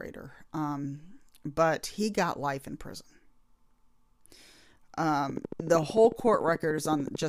Um, but he got life in prison. Um, the whole court record is on